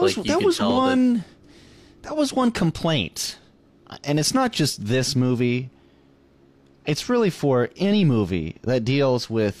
was like, that was one that... that was one complaint. And it's not just this movie. It's really for any movie that deals with